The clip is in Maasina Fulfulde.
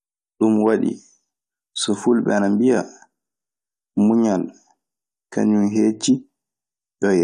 Ɗum waɗi so fulɓe ana mbiya muñal kañun heeci ƴoyre.